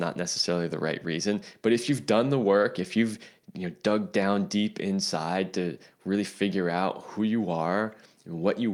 not necessarily the right reason, but if you've done the work, if you've you know dug down deep inside to really figure out who you are and what you